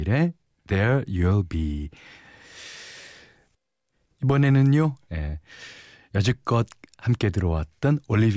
힐의 There You'll Be. 이번에는요, 예, 여지껏 함께 들어왔던 올리비에